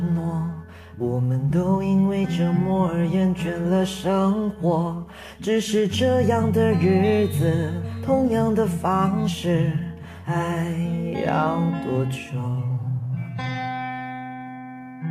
诺，我们都因为折磨而厌倦了生活，只是这样的日子，同样的方式，还要多久？